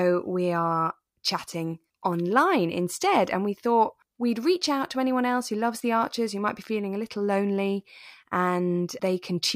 we are chatting online instead. And we thought we'd reach out to anyone else who loves the archers, who might be feeling a little lonely, and they can tune